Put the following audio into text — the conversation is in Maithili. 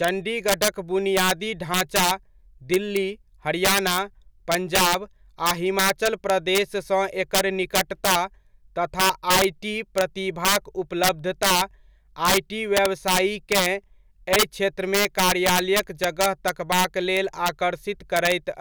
चण्डीगढ़क बुनियादी ढाँचा, दिल्ली, हरियाणा, पञ्जाब आ हिमाचल प्रदेशसँ एकर निकटता तथा आइ.टी. प्रतिभाक उपलब्धता आइ.टी व्यवसायीकेँ एहि क्षेत्रमे कार्यालयक जगह तकबाक लेल आकर्षित करैत